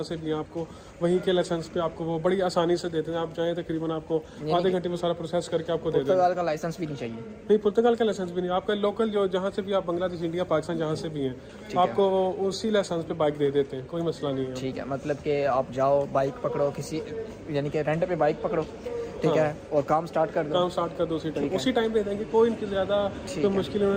से भी आपको वहीं के लाइसेंस पे आपको वो बड़ी आसानी से देते हैं आप चाहे तकरीबन आपको आधे घंटे में सारा प्रोसेस करके आपको दे देते का लाइसेंस भी नहीं चाहिए नहीं पुर्तगाल का लाइसेंस भी नहीं आपका लोकल जो जहाँ से भी आप बांग्लादेश इंडिया पाकिस्तान जहाँ से भी है आपको उसी लाइसेंस पे बाइक दे देते हैं कोई मसला नहीं है ठीक है मतलब की आप जाओ बाइक पकड़ो किसी यानी कि रेंट पे बाइक पकड़ो ठीक हाँ। है और काम स्टार्ट कर दो काम स्टार्ट कर दो उसी टाइम उसी टाइम पे देंगे कोई इनकी ज़्यादा तो मुश्किल उन्होंने